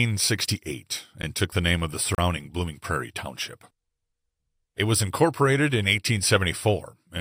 1868 and took the name of the surrounding Blooming Prairie Township. It was incorporated in 1874 and